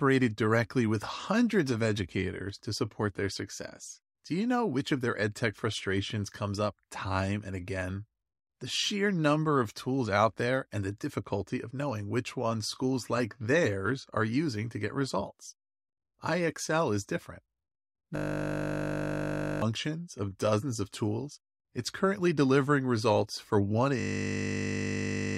directly with hundreds of educators to support their success. Do you know which of their EdTech frustrations comes up time and again? The sheer number of tools out there and the difficulty of knowing which ones schools like theirs are using to get results. IXL is different. Not functions of dozens of tools, it's currently delivering results for one in